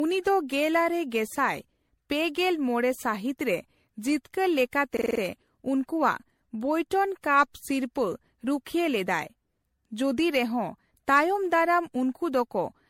ᱩᱱᱤ ᱫᱚ ᱜᱮᱞᱟᱨᱮ ᱜᱮᱥᱟᱭ ᱯᱮᱜᱮᱞ ᱢᱚᱲᱮ ᱥᱟᱹᱦᱤᱛ ᱨᱮ ᱡᱤᱛᱠᱟᱹᱨ ᱞᱮᱠᱟᱛᱮ ᱩᱱᱠᱩᱣᱟᱜ ᱵᱮᱭᱴᱚᱱ ᱠᱟᱯ ᱥᱤᱨᱚᱯᱟ ᱨᱩᱠᱷᱤᱭᱟᱹ ᱞᱮᱫᱟᱭ, ᱡᱩᱫᱤ ᱨᱮᱦᱚᱸ ᱛᱟᱭᱚᱢ ᱫᱟᱨᱟᱢ ᱩᱱᱠᱩ ᱫᱚᱠᱚ